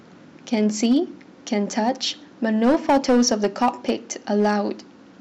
can see can touch but no photos of the cockpit allowed